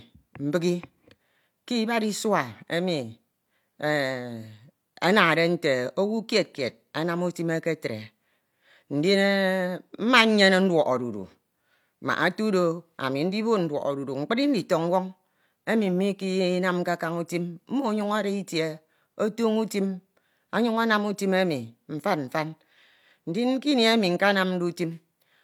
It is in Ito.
mbighi ek ibad isua emu anade nte owu kied kied anam utim ekethe. ndim. Mma nyene nduọk edudu. mbak etu do ami ndibo nduọk edudu. Mkpri nditọnwọñ emi mmamke kaña utim mmo ọnyuñ ada itie otoño utim ọnyuñ anam utim emi mfan mfan. Ndin ke imi emi nkenomde utim.